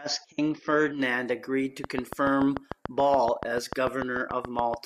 pressed King Ferdinand agreed to confirm Ball as Governor of Malta.